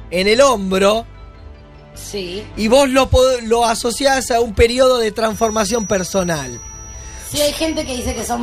en el hombro. Sí. Y vos lo, lo asociás a un periodo de transformación personal hay gente que dice que son